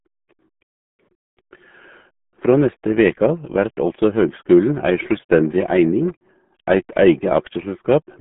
Frå neste veke av vert altså høgskulen ei sjølvstendig eining, eit eige aksjeselskap